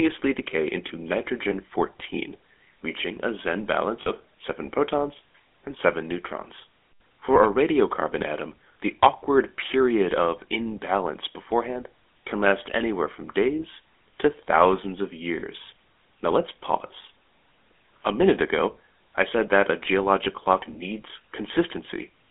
decay into nitrogen 14, reaching a Zen balance of 7 protons and 7 neutrons. For a radiocarbon atom, the awkward period of imbalance beforehand can last anywhere from days to thousands of years. Now let's pause. A minute ago, I said that a geologic clock needs consistency,